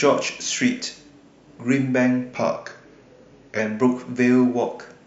George Street Greenbank Park and Brookvale Walk